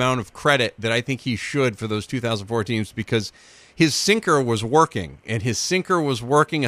amount of credit that I think he should for those 2004 teams because his sinker was working and his sinker was working